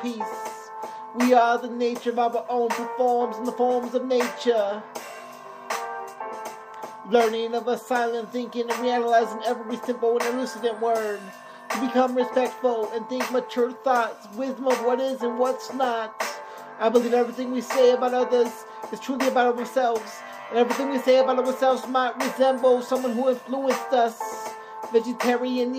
peace. We are the nature of our own performs in the forms of nature learning of a silent thinking and reanalyzing every simple and elucidant word. To become respectful and think mature thoughts, wisdom of what is and what's not. I believe everything we say about others is truly about ourselves, and everything we say about ourselves might resemble someone who influenced us. Vegetarian